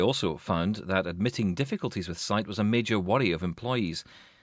also found that admitting difficulties with sight was a major worry of employees.